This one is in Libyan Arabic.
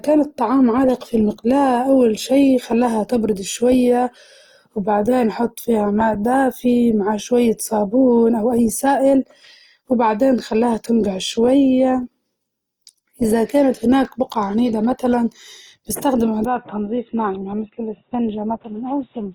كان الطعام عالق في المقلاة أول شي خليها تبرد شوية وبعدين حط فيها ماء دافي مع شوية صابون، أو أي سائل وبعدين خليها تنقع شوية، إزا كانت هناك بقع عنيدة متلاً استخدم أداة تظيف ناعمة مسل الإسفنجة متلاً أو سلك.